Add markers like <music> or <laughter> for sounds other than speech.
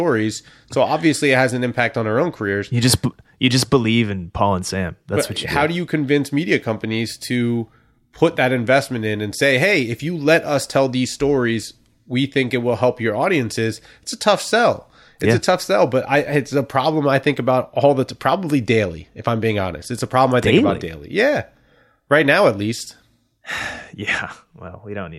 stories, so obviously it has an impact on our own careers. You just you just believe in Paul and Sam. That's but what you. Do. How do you convince media companies to put that investment in and say, "Hey, if you let us tell these stories, we think it will help your audiences." It's a tough sell. It's yeah. a tough sell, but I it's a problem I think about all the t- probably daily. If I'm being honest, it's a problem I daily? think about daily. Yeah, right now at least. <sighs> yeah, well, we don't need